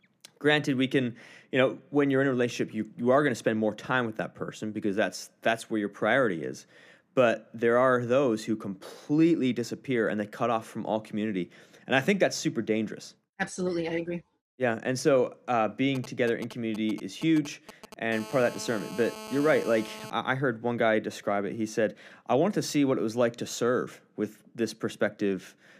Granted, we can, you know, when you're in a relationship, you, you are going to spend more time with that person because that's that's where your priority is. But there are those who completely disappear and they cut off from all community. And I think that's super dangerous. Absolutely, I agree. Yeah, and so uh, being together in community is huge and part of that discernment. But you're right. Like I heard one guy describe it. He said, "I wanted to see what it was like to serve with this prospective